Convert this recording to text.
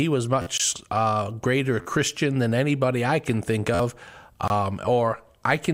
he was much uh, greater Christian than anybody I can think of, um, or I can